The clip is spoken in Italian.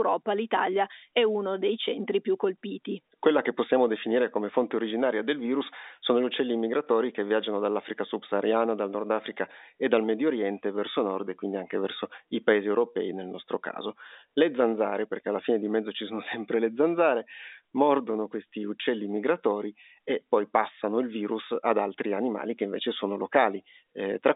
Europa l'Italia è uno dei centri più colpiti. Quella che possiamo definire come fonte originaria del virus sono gli uccelli migratori che viaggiano dall'Africa subsahariana, dal Nord Africa e dal Medio Oriente verso nord e quindi anche verso i paesi europei nel nostro caso. Le zanzare, perché alla fine di mezzo ci sono sempre le zanzare, mordono questi uccelli migratori e poi passano il virus ad altri animali che invece sono locali. Eh, tra